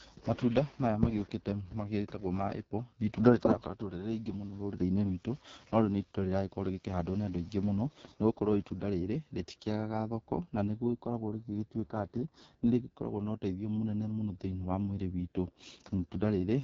Matunda maya magĩũkĩte magĩtagwo ma apple nĩ itunda rĩtarakoretwo rĩrĩ rĩingĩ mũno gũkũ rũrĩrĩ-inĩ rwitũ, no rĩu nĩ itunda rĩragĩkorwo rĩkĩhandwo nĩ andũ aingĩ mũno nĩ gũkorwo itunda rĩrĩ rĩtikĩagaga thoko na nĩ gũgĩkoragwo rĩrĩgĩtuĩka atĩ, nĩ rĩgĩkoragwo na ũteithio mũnene mũno thĩ-inĩ wa mwĩrĩ witũ. Itunda rĩrĩ